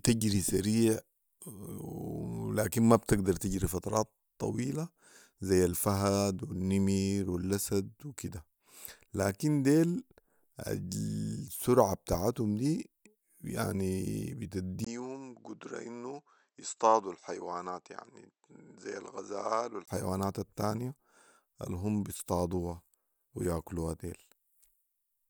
سريع لكن ما بتقدر تجري فترات طويله ذي الفهد والنمر و الاسد وكده ،لكن ديل السرعه بتاعتهم دي يعني بتديهم قدره انهم يصطادو الحيوانات يعني ذي الغزال والحيوانات التانيه الهم بيصطادوها وياكلوها ديل